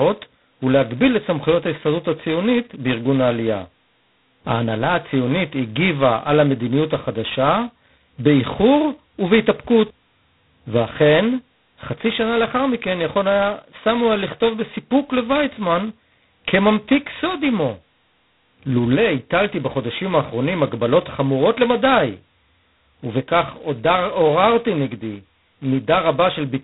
ולהגביל את סמכויות ההסתדרות הציונית בארגון העלייה. ההנהלה הציונית הגיבה על המדיניות החדשה באיחור ובהתאפקות. ואכן, חצי שנה לאחר מכן יכול היה סמואל לכתוב בסיפוק לוויצמן כממתיק סוד עמו. לולא הטלתי בחודשים האחרונים הגבלות חמורות למדי ובכך עודר, עוררתי נגדי מידה רבה של